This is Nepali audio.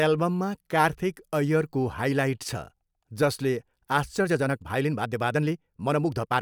एल्बममा कार्थिक अय्यरको हाइलाइट छ, जसले आश्चर्यजनक भायोलिन वाद्यवादनले मनमुग्ध